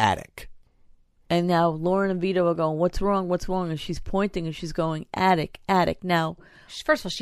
attic. And now Lauren and Vito are going, what's wrong? What's wrong? And she's pointing and she's going, attic, attic. Now, First of all, she